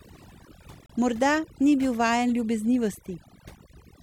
Morda ni bil vajen ljubeznivosti.